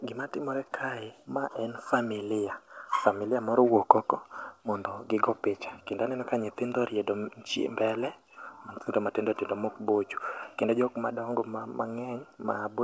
gima timore kae, ma en familia. Familia moro owuok oko mondo gigo picha. Kendo aneno ka nyithindo oriedo mbele, nyithindo matindo tindo ma ok bocho. Kendo jok madongo mang'eny mabocho